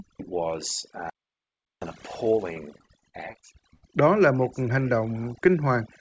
Um, đó là một hành động kinh hoàng